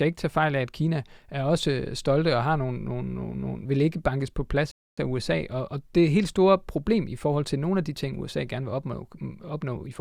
ikke tage fejl af, at Kina er også øh, stolte og har nogle, nogle, nogle, nogle vil ikke bankes på plads af USA, og, og det helt store problem i forhold til nogle af de ting, USA gerne vil opnå, opnå i